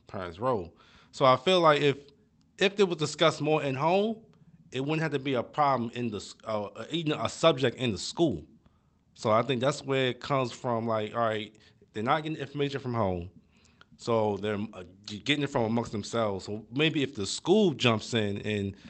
parents roll. So I feel like if if it was discussed more in home, it wouldn't have to be a problem in the uh, uh, even a subject in the school. So I think that's where it comes from. Like, all right, they're not getting information from home, so they're uh, getting it from amongst themselves. So maybe if the school jumps in and